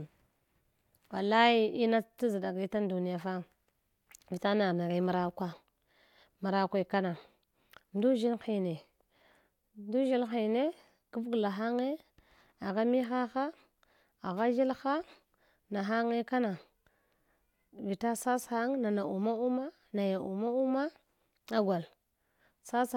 wallai ina t’ ʒɗagita anduniya fa vita nanghi marakwa marakwe kana nduʒshinhi ne nduʒshinhi ne gargla hange agha mihaha agha ʒshilha nahange kana vita shashang nana uma uma naya uma uma tagwal tsatsahand